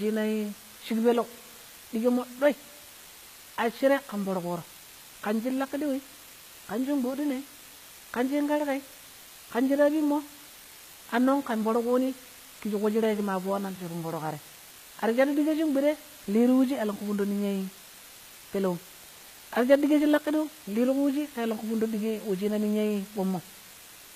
china shiƙ peleu, ɗikeenmo ɗui a shirai ƙan foro ƙuro, ƙan shin laƙiɗiuii, ƙan shin gbuɗɗinai, ƙan shin kerƙai, ƙan shira bi nog anog ƙan foro ƙuni ti ƙushira shi ma foona shi ta wun foro ƙa te, ar shadʊdikee shin gbuɗe lii ti wucci alenƙu funto china niyya peleum, ar shadu ɗikee shinlawiu lii ti wuci ƙelenƙu wo funto china niyya kpommom.